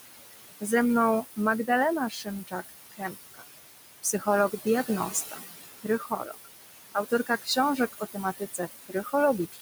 Ze mną Magdalena Szymczak-Kępka, psycholog-diagnosta, trycholog, autorka książek o tematyce trychologicznej